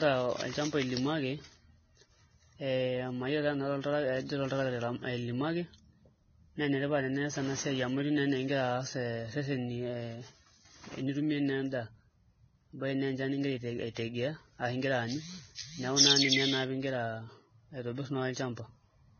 olchamba oilimaki ee mayiolo taa enaa toltarkita ajo toltarakita ilimaki naa entipat enias ena siai amu etiu naa enaa igira aas irrereni ee enitumia naa endaa ebaiki naa enchan ingira aitegea ashu ingira aanyu, neeku naa ninye pee igira aitobirr naa olchamba.